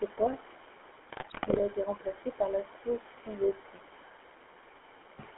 poste, il a été remplacé par László Szigeti.